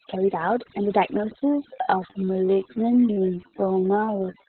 carried out and the diagnosis of malignant lymphoma was